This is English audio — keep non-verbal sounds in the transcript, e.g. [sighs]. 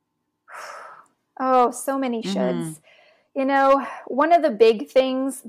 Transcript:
[sighs] Oh, so many mm-hmm. shoulds. Mm-hmm. You know, one of the big things